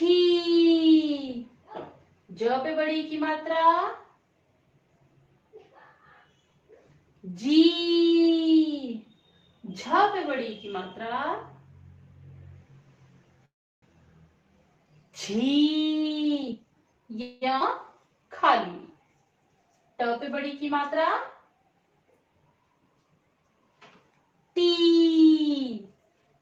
ज पे बड़ी की मात्रा जी झ पे बड़ी की मात्रा छी या खाली ट पे बड़ी की मात्रा टी